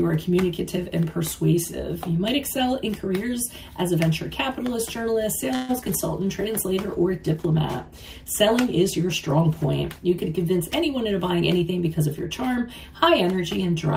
are communicative and persuasive. You might excel in careers as a venture capitalist, journalist, sales consultant, translator, or diplomat. Selling is your strong point. You could convince anyone into buying anything because of your charm, high energy, and